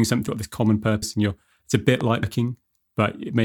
something got this common purpose and you're, it's a bit like working, but